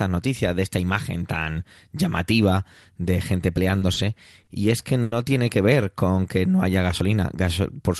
noticia, de esta imagen tan llamativa de gente peleándose, y es que no tiene que ver con que no haya gasolina. por